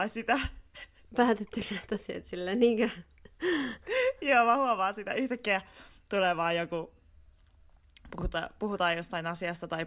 kuin... sitä päätetty näitä asioita sillä niinkö? Joo, mä huomaan sitä. Yhtäkkiä tulee joku, puhuta, puhutaan jostain asiasta tai